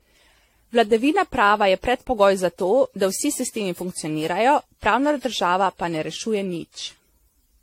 Vladavina prava je predpogoj za to, da vsi sistemi funkcionirajo, pravna država pa ne rešuje nič.